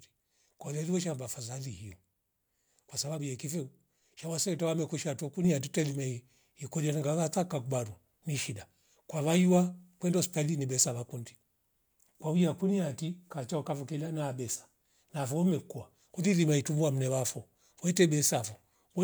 kwaliliwe shamba afadhali ihie kwasababu yekifeu shawase tewa mekwisha tukunuari rite rimei ikweria ngangata kakubaru ni shida kwa vaiuya kwenda hospitali ni besa vakundi kwa uya kunuati kachoka vo kela na besa na vo mekua kuriri maituvwa mnevafo kwete besa vo